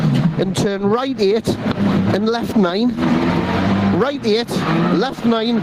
And turn right 8 and left 9 right 8, left 9,